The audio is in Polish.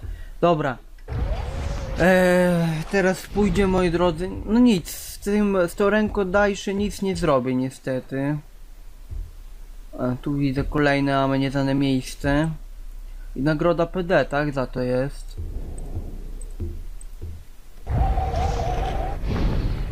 Dobra. Eee, teraz pójdzie moi drodzy. No nic, z tym z tą ręką dajszy nic nie zrobię niestety. A, tu widzę kolejne, a mnie miejsce. I nagroda PD, tak? Za to jest.